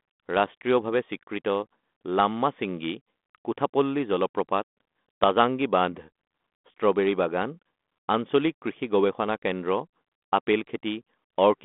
ৰাষ্ট্ৰীয় ভাৱে স্বীকৃত লামমাচিঙ্গি, কোঠাপল্লী জলপ্ৰপাত, তাজাংগী বান্ধ, ষ্ট্ৰবেৰী বাগান, আঞ্চলিক কৃষি গৱেষণা কেন্দ্ৰ, আপেল খেতি, অৰ্কিড